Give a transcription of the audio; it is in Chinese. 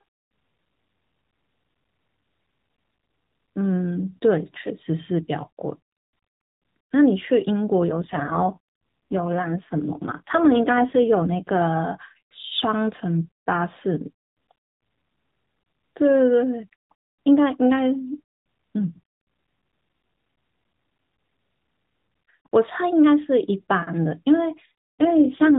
嗯，对，确实是比较贵。那你去英国有想要游览什么吗？他们应该是有那个双层巴士，对对对，应该应该，嗯，我猜应该是一般的，因为因为像